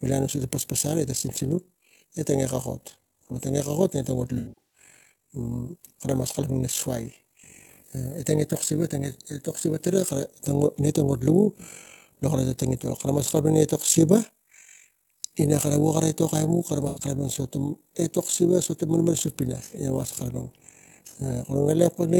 vila aroi ina paspasal sinsinuk e nge kokot tang e kokot tang kara mas kalapang ina suai tang etok siva tang etok etok siva tara ne tang ot lavu lo kara tang tangitol. Etok siva ina kara vukani aimuk kara sinuk tang etok siva tang so tang ot pana kara mas kalapang e kara ngalakek pakik